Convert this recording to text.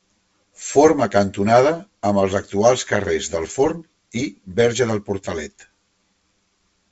Forma cantonada amb els actuals carrers del Forn i Verge del Portalet.